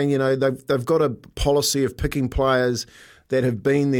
you know they've they've got a policy of picking players that have been